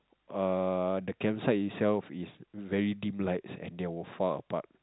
err the campsite itself is very dim lights and they were far apart